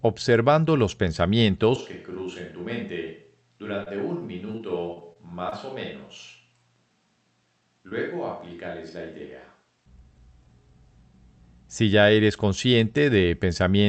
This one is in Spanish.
observando los pensamientos que crucen tu mente durante un minuto más o menos. Luego aplícales la idea. Si ya eres consciente de pensamientos